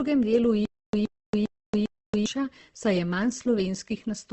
drugem delu manjša, saj je manj slovenskih